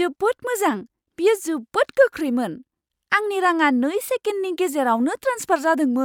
जोबोद मोजां। बेयो जोबोद गोख्रैमोन। आंनि रांङा नै सेकेन्डनि गेजेरावनो ट्रेन्सफार जादोंमोन!